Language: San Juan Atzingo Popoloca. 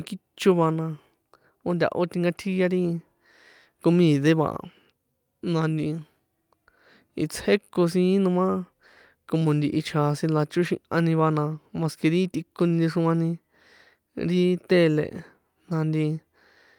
kicho va na, ó ntahó tinkatjia ri comide va a, na nti itsjé ko siín noma como ntihi chjasin la chóxihani va, na ó más ke ri tꞌikoni nchexroani ri tele e, na nti